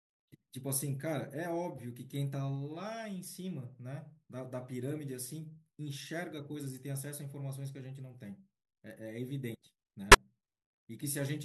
Tipo assim, cara, é óbvio que quem tá lá em cima, né, da, da pirâmide, assim, enxerga coisas e tem acesso a informações que a gente não tem. É, é evidente, né? E que se a gente